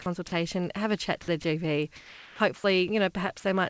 consultation, have a chat their GP. Hopefully, you know, perhaps they might